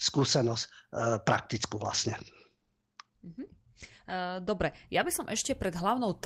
skúsenosť e, praktickú vlastne. Mhm. E, dobre, ja by som ešte pred hlavnou